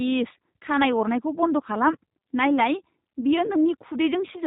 इस! खानाइ अरनायखौ बन्द खालाम। नायलाय, बेयो नोंनि खुदैजों